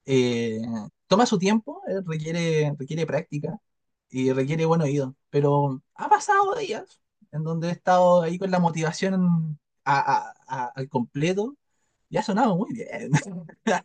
Eh, toma su tiempo, eh, requiere, requiere práctica y requiere buen oído, pero ha pasado días en donde he estado ahí con la motivación a- a- a- al completo y ha sonado muy bien,